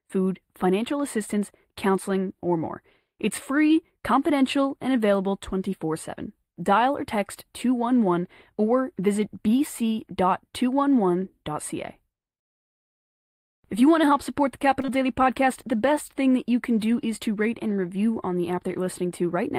food, financial assistance, counseling, or more. It's free, confidential, and available 24 7. Dial or text 211 or visit bc.211.ca. If you want to help support the Capital Daily podcast, the best thing that you can do is to rate and review on the app that you're listening to right